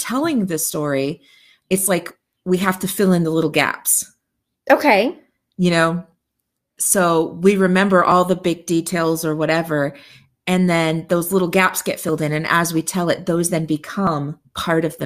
retelling the story, it's like we have to fill in the little gaps. Okay you know so we remember all the big details or whatever and then those little gaps get filled in and as we tell it those then become part of the